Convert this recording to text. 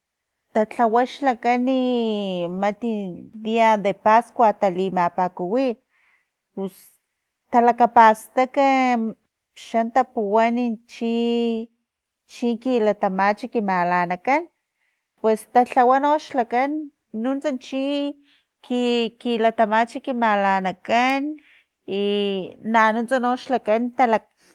tatlawa xlakan ni i mati dia de paskua talimapakuwi ipus talakapastak xan tapuwani chi- chi kilatamach ki malanakan pues talhawa noxlakan nuntsa chi ki- kilatamach ki malanakan inanuntsa xlakan